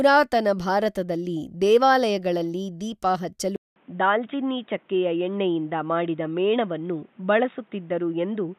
ಪುರಾತನ ಭಾರತದಲ್ಲಿ ದೇವಾಲಯಗಳಲ್ಲಿ ದೀಪ ಹಚ್ಚಲು ದಾಲ್ಚಿನ್ನಿ ಚಕ್ಕೆಯ ಎಣ್ಣೆಯಿಂದ ಮಾಡಿದ ಮೇಣವನ್ನು ಬಳಸುತ್ತಿದ್ದರು ಎಂದು